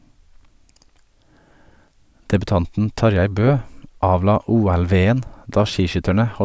Debutanten Tarjei Bø avla "OL-veden" da skiskytterne